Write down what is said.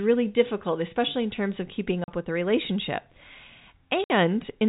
really difficult, especially in terms of keeping up with the relationship. And in